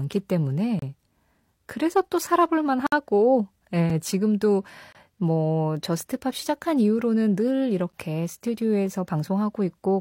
않기 때문에 그래서 또 살아볼만 하고 예, 지금도 뭐 저스트팝 시작한 이후로는 늘 이렇게 스튜디오에서 방송하고 있고